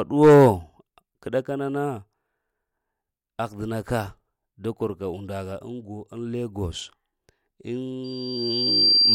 haɗuwo k ɗakanan. Ahdnekad da kor ka gwaɗa ŋ legos da sənən ta haŋ. Wurka na haɗuwo m haɗuwo k ɗakanana ah dənaka da karka gwaɗ ŋ legos ŋ